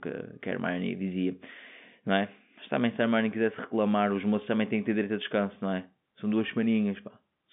que, a Hermione dizia, não é? Mas também se a Hermione quisesse reclamar, os moços também têm que ter direito a descanso, não é? São duas semaninhas, pá.